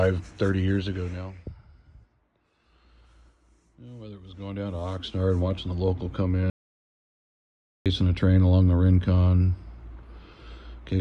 30 years ago now. You know, whether it was going down to Oxnard and watching the local come in pacing a train along the Rincon,